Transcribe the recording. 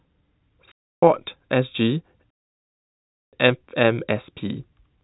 Sport S G F M S P